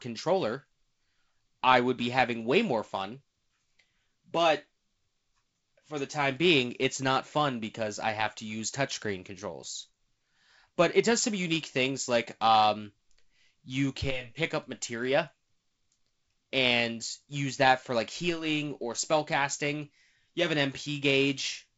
controller, I would be having way more fun but for the time being, it's not fun because I have to use touchscreen controls. But it does some unique things like um, you can pick up materia and use that for like healing or spellcasting. You have an MP gauge